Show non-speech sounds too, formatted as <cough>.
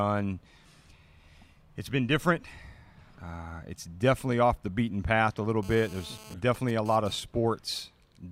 done. It's been different. Uh, it's definitely off the beaten path a little bit. There's <laughs> definitely a lot of sports